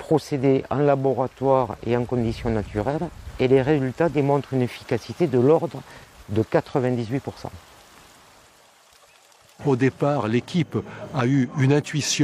procédés en laboratoire et en conditions naturelles et les résultats démontrent une efficacité de l'ordre de 98%. Au départ, l'équipe a eu une intuition